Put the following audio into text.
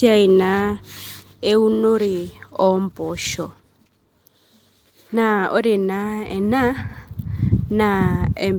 esiai na eunore omposho na ore na ena na